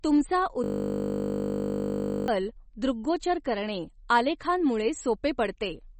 तुमचा कल दृग्गोचर करणे आलेखांमुळे सोपे पडते.